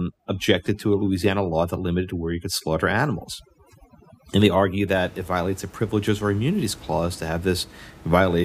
objected to a Louisiana law that limited where you could slaughter animals. And they argue that it violates the privileges or immunities clause to have this violation